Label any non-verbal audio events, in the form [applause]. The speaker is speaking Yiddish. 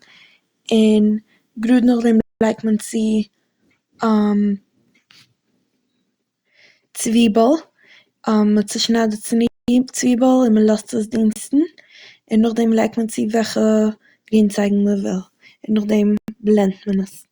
און גראד נאכדעם לייגט מען צו [hesitation] צוויבל, [hesitation] מ'צושניידט די צוויבל, און מ'לאזט עס דינצטן, און נאכדעם לייגט מען צו וועלכע גרינצייגן מ'וויל, און נאכדעם בלענדט מען [unintelligible]